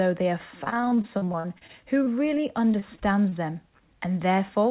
though they have found someone who really understands them, and therefore